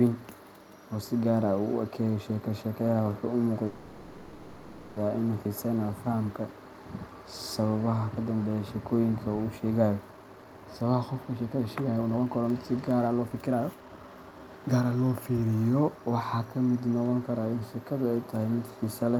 oo si gaar ah u eegaya sheeko sheegaha waxa uu u muuqdaa inuu xiiseynayo fahamka sababaha ka dambeeya sheekooyinka uu sheegayo. Sababaha qofka sheekada sheegaya u noqon karo mid si gaar ah loo fiiriyo waxaa ka mid noqon kara in sheekadu ay tahay mid xiiso leh